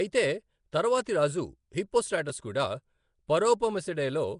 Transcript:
అయితే తరువాతి రాజు హిప్పోస్ట్రాటస్ కూడా పరోపమిసడేలో